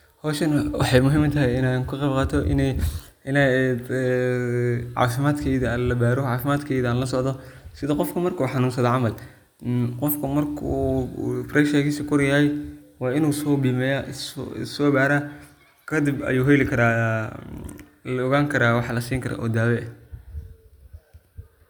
Xowshaan waxay muxiim itaxay, ina kagebgato inay ee cafimadkeyga labaro, cafimadkeyga lasocdo, sidha gofka marku xanunsado camal, gofka marku pressure kor yaxay wa inu soobimiya, isasobara kadib ayu xelikara, laogani kara waxa lasinikaro.